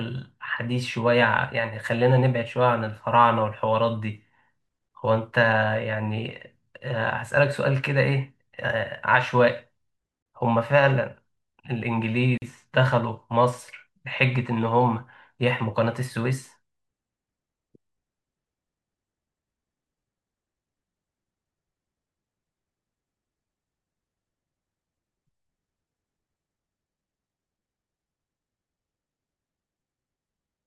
الحديث شوية يعني خلينا نبعد شوية عن الفراعنة والحوارات دي هو انت يعني آه، هسألك سؤال كده ايه آه، عشوائي هم فعلا الانجليز دخلوا مصر بحجة ان هم يحموا قناة السويس